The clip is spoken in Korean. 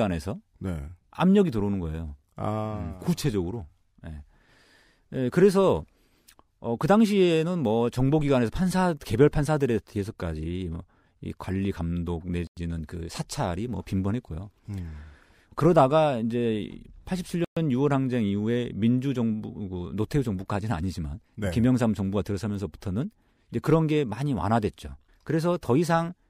네. 압력이 들어오는 거예요. 아. 음, 구체적으로. 예. 예, 그래서 어, 그 당시에는 뭐 정보기관에서 판사 개별 판사들에 대해서까지 뭐, 이 관리 감독 내지는 그 사찰이 뭐 빈번했고요. 음. 그러다가 이제 87년 6월 항쟁 이후에 민주 정부 그 노태우 정부까지는 아니지만 네. 김영삼 정부가 들어서면서부터는 이제 그런 게 많이 완화됐죠. 그래서 더 이상